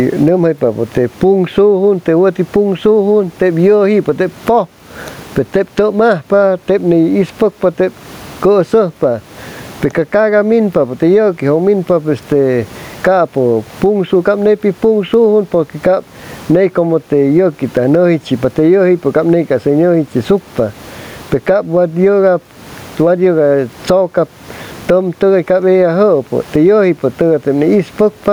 nʉmjaipapʉ te pun te wʉti punsujʉn tep yʉjipʉ tep pʉj pe tep tʉm'ajpa tep ney ispʉgpa tep cʉsʉjpa pe ca caga minpapʉ te yʉquiqjʉ minpap este capʉ punsuj cap ney pi punsujun porque cap ney como te yʉquitʉgais hʉy nʉji chipa te yʉjipʉ cap ny ca'sa hʉy nʉji chisucpa pe cap wat yʉgab wat yʉga tzʉca tʉntʉgay cap ellajʉpʉ te yʉjipʉtʉgatep ni ispʉgpa